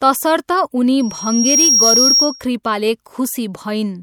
तसर्थ उनी भङ्गेरी गरुडको कृपाले खुसी भइन्।